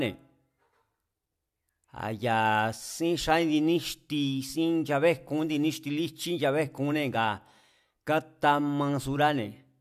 a̱ ya sín xa índi níxti sín, nchabéjkun índi níxti líjchí, nchabéjkunnee̱ ngaa̱ kátamasurane̱,